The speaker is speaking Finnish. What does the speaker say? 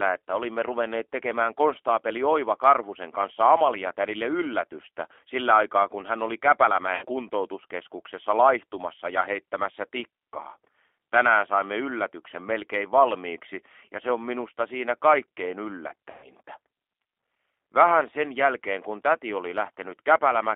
että olimme ruvenneet tekemään konstaapeli Oiva Karhusen kanssa Amalia-tädille yllätystä sillä aikaa, kun hän oli Käpälämäen kuntoutuskeskuksessa laihtumassa ja heittämässä tikkaa. Tänään saimme yllätyksen melkein valmiiksi ja se on minusta siinä kaikkein yllättävintä. Vähän sen jälkeen, kun täti oli lähtenyt käpälämäkeen,